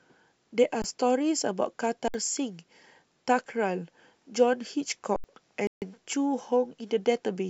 There Are stories about Kartar Singh Thakral John Hitchcock and Zhu Hong in The Database